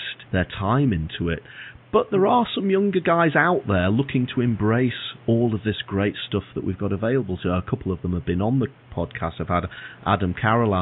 their time into it. But there are some younger guys out there looking to embrace all of this great stuff that we've got available to. A couple of them have been on the podcast. I've had Adam Carolan